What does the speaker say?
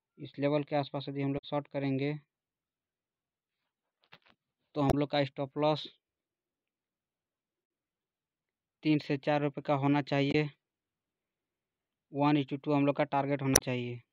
इस लेवल के आसपास यदि हम लोग शॉर्ट करेंगे तो हम लोग का स्टॉप लॉस तीन से चार रुपये का होना चाहिए वन इंटू टू हम लोग का टारगेट होना चाहिए